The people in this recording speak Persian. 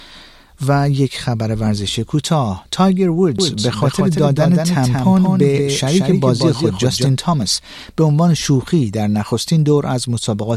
و یک خبر ورزش کوتاه تایگر وودز به خاطر دادن تمپون به شریک بازی خود جاستین تامس به عنوان شوخی در نخستین دور از مسابقات